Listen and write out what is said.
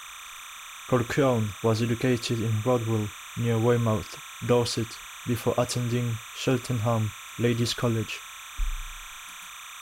Colquhoun was educated in Rodwell, near Weymouth, Dorset before attending Cheltenham Ladies' College.